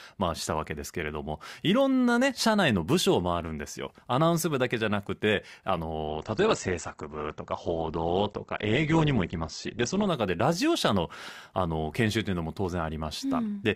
まあ、したわけですけれどもいろんなね社内の部署を回るんですよ。アナウンス部だけじゃなくてあの例えば制作部とか報道とか営業にも行きますしでその中でラジオ社のあの研修というのも当然ありました。で